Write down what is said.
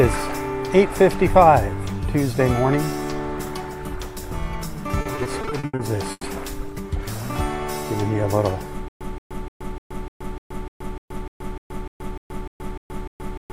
is 8.55 Tuesday morning. Just couldn't resist. Giving you a little